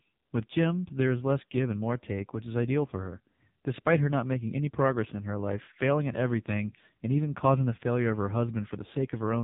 With Jim, there is less give and more take, which is ideal for her. Despite her not making any progress in her life, failing at everything, and even causing the failure of her husband for the sake of her own